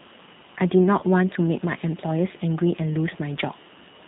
I did not want to make my employers angry and lose my job